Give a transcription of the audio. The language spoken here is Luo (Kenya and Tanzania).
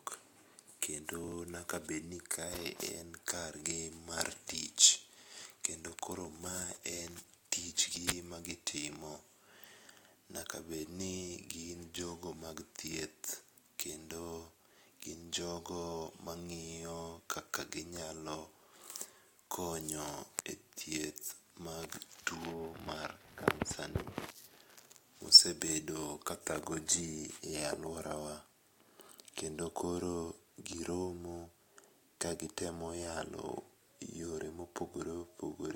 ,kendo nyaka bedni kae en kargi mar tich ,kendo koro ma en tichgi magitimo, nyaka bedni gin jogo mag thieth kendo gin jogo mang'iyo kaka ginyalo konyo e thieth mag tuwo mar kansa, mosebedo kathago ji e alworawa, kendo koro giromo kagitemo yalo yore mopogore opogore